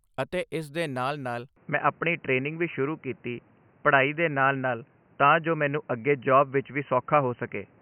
ਅਤੇ ਇਸ ਦੇ ਨਾਲ਼ ਨਾਲ਼ ਮੈਂ ਆਪਣੀ ਟਰੇਨਿੰਗ ਵੀ ਸ਼ੁਰੂ ਕੀਤੀ ਪੜ੍ਹਾਈ ਦੇ ਨਾਲ਼ ਨਾਲ਼ ਤਾਂ ਜੋ ਮੈਨੂੰ ਅੱਗੇ ਜੌਬ ਦੇ ਵਿੱਚ ਸੌਖਾ ਹੋ ਸਕੇ